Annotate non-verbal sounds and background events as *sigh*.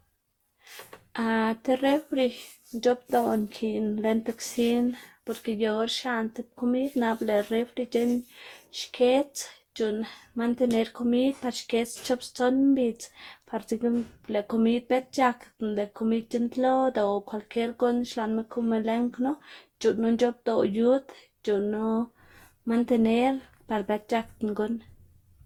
*noise* *hesitation* ti refri nc̲h̲oꞌbdoꞌ nkiꞌn lën ti kwsin, porke yu or xiaꞌn tib komid nap lëꞌ refri c̲h̲eꞌn xkedz c̲h̲uꞌnn mantener komid par xkedz schop stson mbidz, par dzekna lëꞌ komid bët c̲h̲akdna, lëꞌ komid c̲h̲uꞌnntloda o kwalkier guꞌn xlaꞌnma kuma lën knu c̲h̲uꞌnnu nc̲h̲oꞌbdoꞌ yud, c̲h̲uꞌnnu mantener par bët c̲h̲akdna guꞌn.